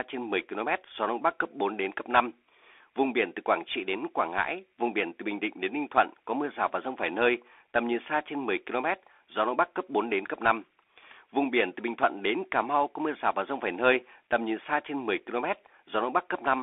trên 10 km, gió Đông Bắc cấp 4 đến cấp 5. Vùng biển từ Quảng Trị đến Quảng Ngãi, vùng biển từ Bình Định đến Ninh Thuận có mưa rào và rông vài nơi, tầm nhìn xa trên 10 km, gió Đông Bắc cấp 4 đến cấp 5. Vùng biển từ Bình Thuận đến Cà Mau có mưa rào và rông vài nơi, tầm nhìn xa trên 10 km, gió Đông Bắc cấp 5,